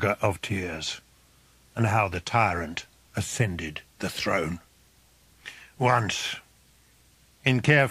of tears, and how the tyrant ascended the throne. Once, in carefree